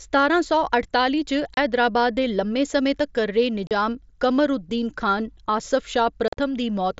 सतारां सौ अठताली च, हैदराबाद दे लम्मे समें तक्कर रेह् निजाम, कमर उद दीन खान, आसफ जाह् प्रथम दी मौत